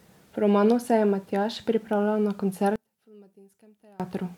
V romanu se je Matjaž pripravljal na koncert v Mladinskem teatru.